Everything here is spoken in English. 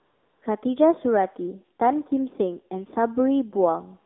Khatijah Surattee Tan Kim Seng and Sabri Buang